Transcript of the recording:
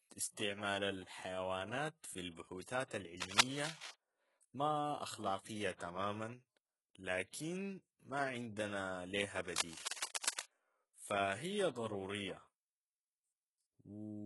استعمال الحيوانات في البحوثات العلمية ما أخلاقية تماما، لكن ما عندنا لها بديل فهي ضرورية و